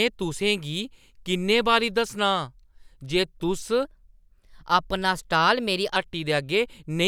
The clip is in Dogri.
तुसें गी किन्ने बारी दस्सना आं जे तुस अपना स्टाल मेरी हट्टी दे अग्गें नेईं